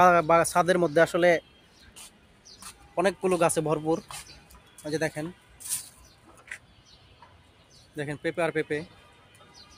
ছাদের মধ্যে আসলে অনেকগুলো গাছে ভরপুর ওই যে দেখেন দেখেন পেঁপে আর পেঁপে